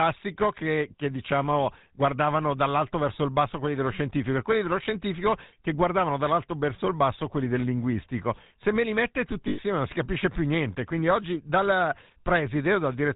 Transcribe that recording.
classico che, che diciamo guardavano dall'alto verso il basso quelli dello scientifico e quelli dello scientifico che guardavano dall'alto verso il basso quelli del linguistico. Se me li mette tutti assieme non si capisce più niente, quindi oggi dal preside o dal